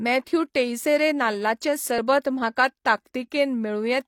Matthew Teixeira नाल्लाचें सरबत म्हाका ताकतिकेन मेळूं येता?